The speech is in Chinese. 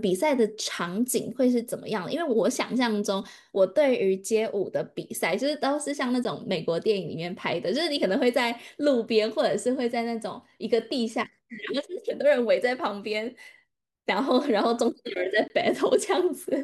比赛的场景会是怎么样的？因为我想象中，我对于街舞的比赛，就是都是像那种美国电影里面拍的，就是你可能会在路边，或者是会在那种一个地下室然后就是很多人围在旁边，然后然后中间有人在 battle 这样子。